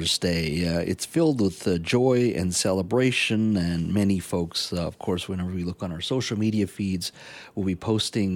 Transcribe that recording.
Day. Uh, it's filled with uh, joy and celebration, and many folks, uh, of course, whenever we look on our social media feeds, will be posting